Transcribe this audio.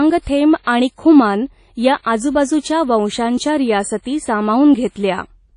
लेशांगथेम आणि खुमान, ह्या आजूबाजूच्या वंशांच्या रियासती सामावून घेतल्या.